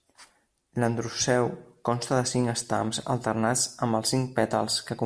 L'androceu consta de cinc estams alternats amb els cinc pètals que